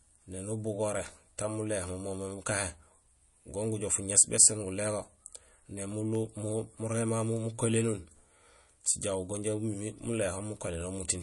Néni ubugoré taan mulémo moomé mukahé, go gujoow fuŋéés béséén gulégo, éni mulé mamu mukohilénuul, sijaam go ja mumi muléhoom mukohiléné umu tiin